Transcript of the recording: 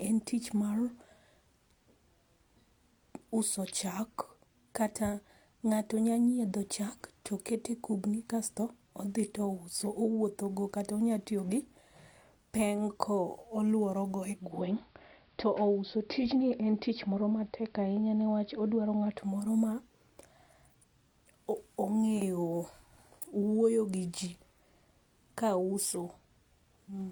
en tich mar uso chak kata ngato nya nyiedho chak toketo e kubni kaito odhi to ouso, owuotho go kata onya tiyo gi peng ka oluoro go e gweng to ouso .Tijni en tich moro mapek ahinya nikech odwaro ngat moro ma ongeyo wuoyo gi jii ka uso